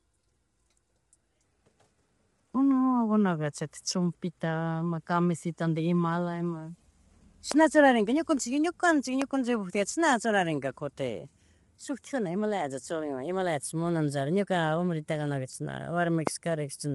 kunankunaka chaytik chumpita camisetantik ima chishna churarinka ñukanchik, ñukanchik, ñukanchikpu chashna churarinka kutin suktikuna imalayacha churan, imalayacha munanchari ñuka wambritakuna chishna warmikash, kari kash chishna.